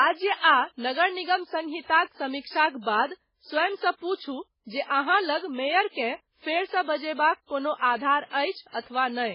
राज्य आ नगर निगम सङ्हिताक समीक्षाक बाद, स्वयंसँ पूछू, जे अहाँ लग, मेयरकेँ फेरसँ बजयबाक कोनो आधार अछि अथवा नहि।